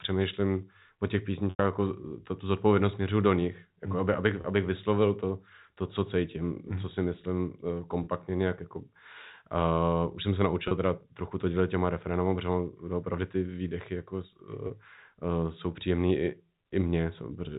přemýšlím o těch písničkách, jako to, tu zodpovědnost směřuji do nich, jako mm. aby, abych, abych vyslovil to, to, co cítím, mm. co si myslím eh, kompaktně nějak. Jako, uh, už jsem se naučil teda trochu to dělat těma referenama, protože opravdu ty výdechy jako, uh, uh, jsou příjemný i, i mně, protože,